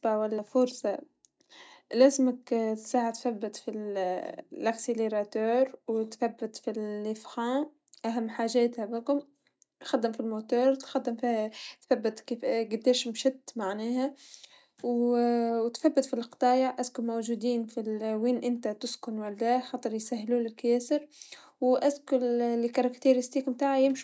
و لا فورسا لازمك ساعه تثبث فالمسرع و تثبث في الفرامل أهم حاجات تعبوكم، خدم فالموتور، تخدم فيها تثبث فيها قداش مشات معناها و تثبث في القطايع إذا موجودين وين إنت تسكن و لا خاطر يسهلولك ياسر و إذا خصائص نتاعها يمشو